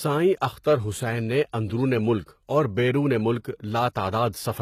سائیں اختر حسین نے اندرون ملک اور بیرون ملک لاتعداد سفر